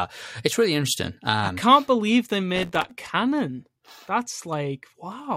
that. It's really interesting. I um, can't believe they made that canon. That's like wow.